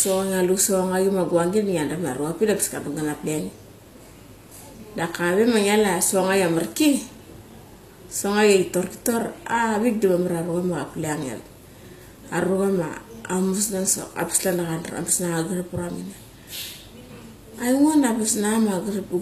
sochong, sochongi ma guangi, dia ngia daram ia arucha arak pik dia ngia daram ia arucha avat pik da anagbas kana vleck anga. daka vema ma ngia lu ia sochang nga chi ma marki, sochangingachi ia ki tor chi tor ah avik ngia daram ia angabas nanga garep davavon. Ngo